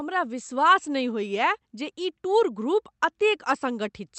हमरा विश्वास नहि होइए जे ई टूर ग्रुप एतेक असंगठित